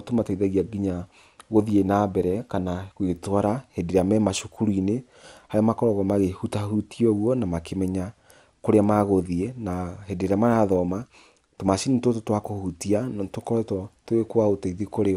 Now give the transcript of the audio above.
tũmateithagia nginya gũthiĩ nambere kana gwĩtwara hĩndĩ ĩrĩa me macukuru-inĩ harĩa makoragwo magĩhutahutia ũguo na makĩmenya kũrĩa magũthiĩ. Na hĩndĩ ĩrĩa marathoma tũmacini tũtũ twa kũhutia nĩ tũkoretwa twĩ twa ũteithio kũrĩ